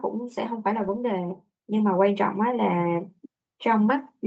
cũng sẽ không phải là vấn đề nhưng mà quan trọng á là trong mắt